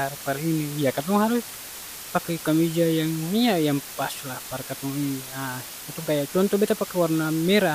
par ini. Ya katong harus pakai kameja yang manya yang pas lah par katong ini. Ah katong kaya contoh beta pake warna merah,